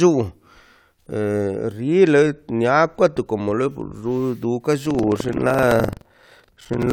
rile niakwa komo loku xun llu xinla xinla